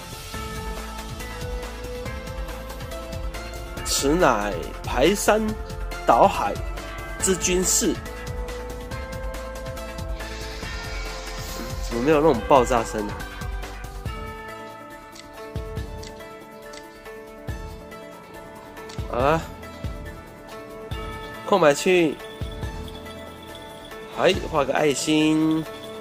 此乃排山倒海之军事。有没有那种爆炸声？啊！空白区，哎，画个爱心。